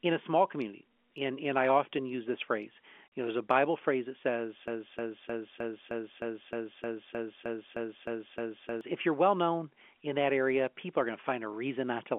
in a small community. And, and I often use this phrase. You know, there's a Bible phrase that says, if you're well known in that area, people are going to find a reason not to